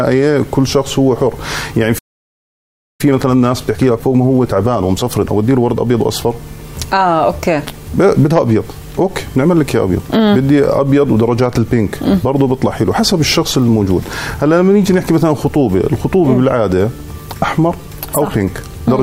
بالنهايه كل شخص هو حر يعني في مثلا ناس بتحكي لك فوق ما هو تعبان ومصفر اوديله ورد ابيض واصفر اه اوكي بدها ابيض اوكي بنعمل لك يا ابيض مم. بدي ابيض ودرجات البينك برضو بيطلع حلو حسب الشخص الموجود هلا لما نيجي نحكي مثلا خطوبه الخطوبه مم. بالعاده احمر او صح. بينك درجه